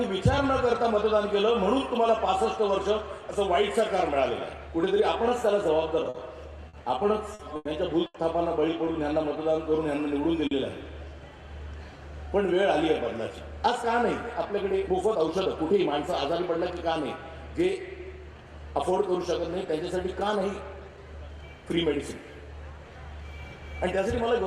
विचार न करता मतदान केलं म्हणून तुम्हाला पासष्ट वर्ष असं वाईट सरकार मिळालेलं आहे कुठेतरी आपणच त्याला जबाबदार आहोत आपणच यांच्या भूलथापांना बळी पडून यांना मतदान करून यांना निवडून दिलेलं आहे पण वेळ आली आहे बदलाची आज का नाही आपल्याकडे मोफत औषधं कुठेही माणसं आजारी पडला की का नाही जे अफोर्ड करू शकत नाही त्यांच्यासाठी का नाही फ्री मेडिसिन आणि त्यासाठी मला